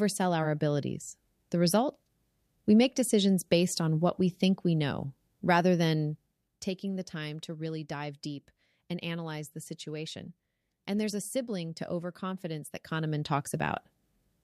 oversell our abilities. The result? We make decisions based on what we think we know, rather than taking the time to really dive deep and analyze the situation. And there's a sibling to overconfidence that Kahneman talks about